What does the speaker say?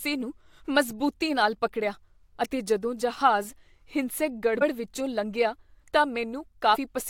ਨੂੰ ਮਜ਼ਬੂਤੀ ਨਾਲ ਪਕੜਿਆ ਅਤੇ ਜਦੋਂ ਜਹਾਜ਼ ਹਿੰਸਕ ਗੜਬੜ ਵਿੱਚੋਂ ਲੰਘਿਆ ਤਾਂ ਮੈਨੂੰ ਕਾਫ਼ੀ